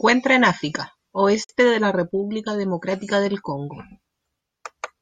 encuentran en África: oeste de la República Democrática del Congo.